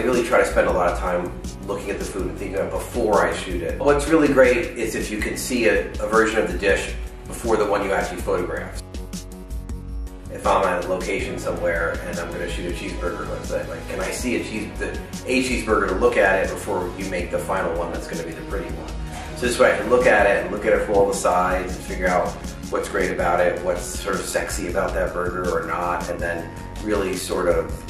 really try to spend a lot of time looking at the food and thinking about before I shoot it. What's really great is if you can see a, a version of the dish before the one you actually photograph. If I'm at a location somewhere and I'm going to shoot a cheeseburger, let's say, like, can I see a cheese, the, a cheeseburger to look at it before you make the final one that's going to be the pretty one? So this way I can look at it and look at it from all the sides and figure out what's great about it, what's sort of sexy about that burger or not, and then really sort of